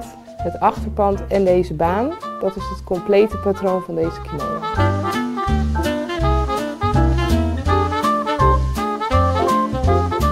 het achterpand en deze baan. Dat is het complete patroon van deze kimono.